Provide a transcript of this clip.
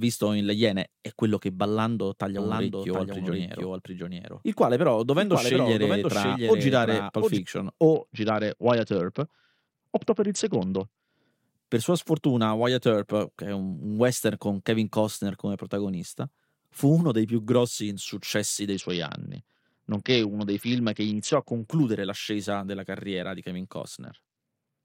visto in Le Iene e quello che ballando taglia un orecchio al prigioniero. Il quale però, dovendo scegliere tra o girare Pulp Fiction o girare Wyatt Earp, optò per il secondo. Per sua sfortuna, Wyatt Earp, che è un western con Kevin Costner come protagonista, fu uno dei più grossi insuccessi dei suoi anni, nonché uno dei film che iniziò a concludere l'ascesa della carriera di Kevin Costner.